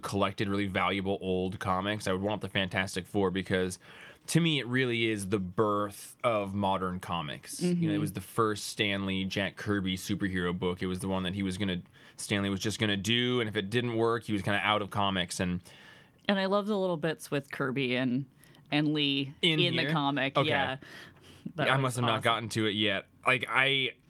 collected really valuable old comics, I would want the Fantastic Four because to me it really is the birth of modern comics. Mm-hmm. You know, it mm-hmm. was the first Stan Lee Jack Kirby superhero book. It was the one that he was going to Stan Lee was just going to do and if it didn't work, he was kind of out of comics and and I love the little bits with Kirby and and Lee in, in the comic. Okay. Yeah. That I must have awesome. not gotten to it yet. Like I